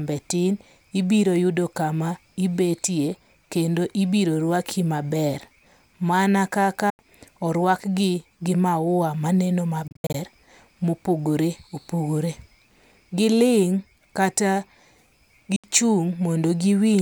kombe tin, ibiro yudo kama ibetie kendo ibiro rwaki maber. Mana kaka orwak gi gi maua maneno maber mopogore opogore. Giling' kata gichung' mondo giwinj